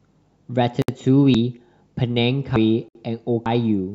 Ratatouille Panang Curry and Okayu